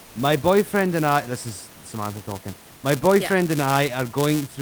My boyfriend and I, this is Samantha talking. My boyfriend yeah. and I are going